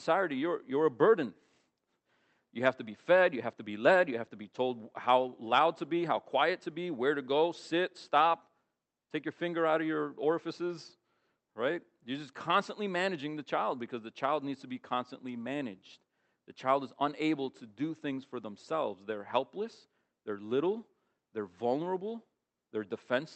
society, you're, you're a burden. You have to be fed, you have to be led, you have to be told how loud to be, how quiet to be, where to go, sit, stop, take your finger out of your orifices, right? You're just constantly managing the child because the child needs to be constantly managed. The child is unable to do things for themselves. They're helpless, they're little, they're vulnerable, they're defenseless.